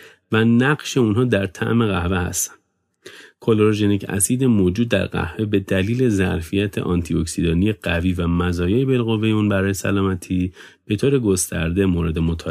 و نقش اونها در طعم قهوه هستند. کلوروژنیک اسید موجود در قهوه به دلیل ظرفیت آنتی اکسیدانی قوی و مزایای بالقوه اون برای سلامتی به طور گسترده مورد مطالعه